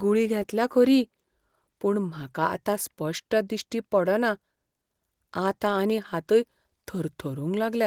गुळी घेतल्या खरी, पूण म्हाका आतां स्पश्ट दिश्टी पडना आतां आनी हातय थरथरूंक लागल्यात.